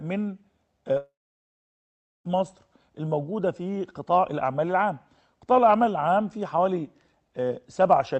من مصر الموجوده في قطاع الاعمال العام قطاع الاعمال العام في حوالي سبع